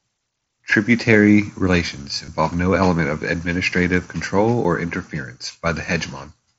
Tributary relations involve no element of administrative control or interference by the hegemon.